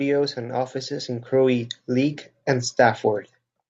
and offices in Crewe, Leek and Stafford.